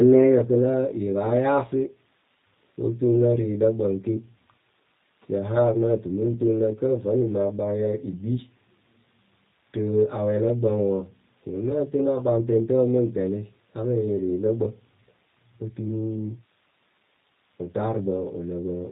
anɨnɛyǝ kɨ la yɨ paa yaasɩ, lóo toŋ lǝ rɨ yɨlǝ kpǝŋ ke Fiahaa ŋ nǝ́ǝ tɨ mɨ ŋ toŋ lǝ kǝ́ vǝ́nɨŋ mɨ akpaŋyǝ yɨ kpii rɨ awɛ lǝ kpǝŋ wɔɔ, ŋwʊ ŋ nǝ́ǝ tɨnɨ akpaŋtɛŋtǝpǝ mɨ ŋ tɛlɩ a pɨ ŋ yɩrɩɩ lǝ kpǝŋ. Oturu wɨtaarɨkpǝ wɨ lǝ pǝ